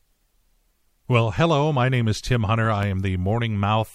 Well, hello. My name is Tim Hunter. I am the morning mouth